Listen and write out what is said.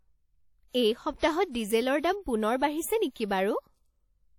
এই সপ্তাহত ডিজেলৰ দাম পুনৰ বাঢ়িছে নেকি বাৰু?